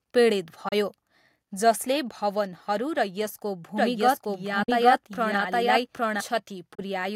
पीडित भयो जसले भवनहरू र यसको भूमिगत यातायात प्रणालीलाई क्षति पुऱ्यायो।